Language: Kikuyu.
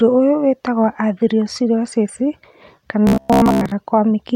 ũyũ wĩtagwo atherosclerosis kana kũmagara kwa mĩkiha